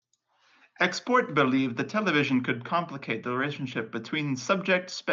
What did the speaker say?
Export believed the television could complicate the relationship between subject,